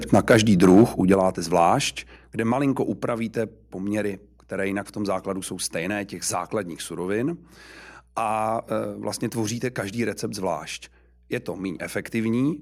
na každý druh uděláte zvlášť, kde malinko upravíte poměry, které jinak v tom základu jsou stejné, těch základních surovin, a e, vlastně tvoříte každý recept zvlášť. Je to méně efektivní,